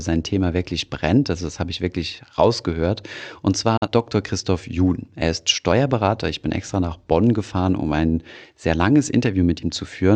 sein Thema wirklich brennt. Also das habe ich wirklich rausgehört. Und zwar Dr. Christoph Juden. Er ist Steuerberater. Ich bin extra nach Bonn gefahren, um ein sehr langes Interview mit ihm zu führen.